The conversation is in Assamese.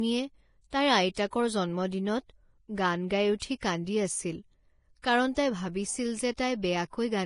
তাইৰ আইতাকৰ জন্মদিনত গান গাই উঠি কান্দি আছিল কাৰণ তাই ভাবিছিল যে তাই বেয়াকৈ